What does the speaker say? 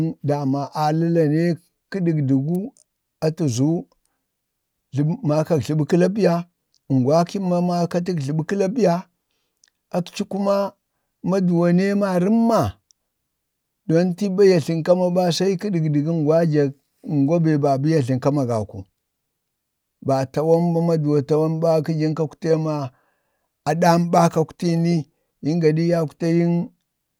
dama aləla nee kə dugwɗugu ata zə makak jlaba kalapiya amgwakci mamakatək jlaba kakpiya akci kuma maduwa nee marəmma, don tii ɓa ya jlan kama see kə ɗagɗəgə aŋgwajak angwa be ya jlaŋ-kama ageku, ba tawan ɓa maduwoo tawan ɓa kə jən kak-aktee-ma, kə jaŋ kakwtee ma nəŋ yin gaɗi yan kakwtii